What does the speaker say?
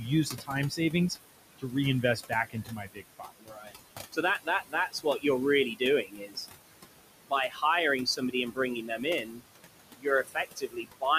use the time savings to reinvest back into my big five. Right. So that that that's what you're really doing is by hiring somebody and bringing them in, you're effectively buying